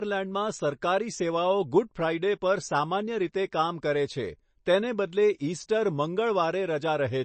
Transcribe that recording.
આયર્લેન્ડમાં સરકારી સેવાઓ good Friday પર સામાન્ય રીતે કામ કરે છે, તેને બદલે ઇસ્ટર મંગળવારે રજા રહે